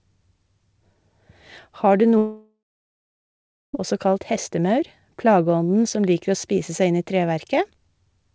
Har du noen også kalt hestemaur, plageånden som liker å spise seg inn i treverket?